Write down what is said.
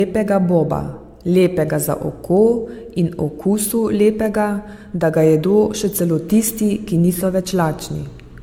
lepega boba, lepega za oko in okusu lepega, da ga jedo še celo tisti, ki niso več lačni.